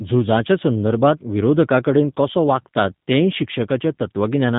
झुजाच्या संदर्भांत विरोधका कडेन कसो वागतात तेंय शिक्षकाच्या तत्वगिन्यानाचेर